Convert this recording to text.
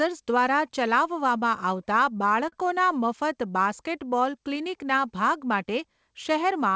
દ્વારા ચલાવવામાં આવતા બાળકોના મફત બાસ્કેટબોલ ક્લિનિકના ભાગ માટે શહેરમાં